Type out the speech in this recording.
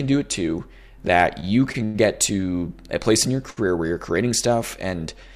do it too, that you can get to a place in your career where you're creating stuff. And